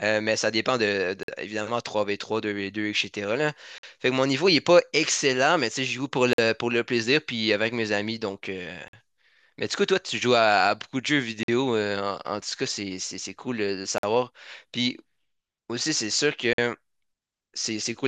euh, mais ça dépend de, de- évidemment, trois v trois deux v 2 etc. là. Fait que mon niveau, il est pas excellent, mais tu sais, je joue pour le, pour le plaisir, puis avec mes amis. Donc, euh, mais du coup, toi, tu joues à, à beaucoup de jeux vidéo. euh, en, en tout cas, c'est c'est- c'est cool euh, de savoir. Puis aussi, c'est sûr que. c'est c'est cool